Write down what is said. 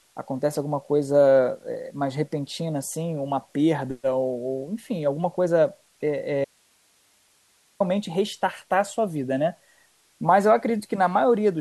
acontece alguma coisa é, mais repentina, assim, uma perda, ou, ou, enfim, alguma coisa é, realmente restartar a sua vida, né? Mas eu acredito que na maioria